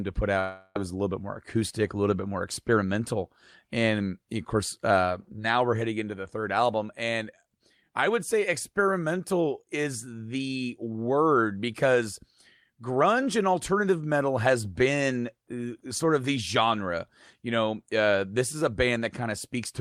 to put out it was a little bit more acoustic, a little bit more experimental. And of course, uh, now we're heading into the third album. And I would say experimental is the word because grunge and alternative metal has been uh, sort of the genre. You know, uh, this is a band that kind of speaks to